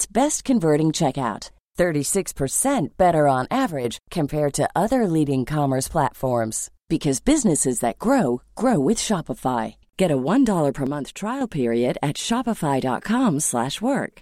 best converting checkout. 36% better on average compared to other leading commerce platforms because businesses that grow grow with Shopify. Get a $1 per month trial period at shopify.com/work.